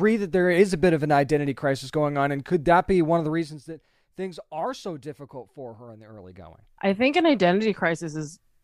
agree that there is a bit of an identity crisis going on, and could that be one of the reasons that things are so difficult for her in the early going? I think an identity crisis is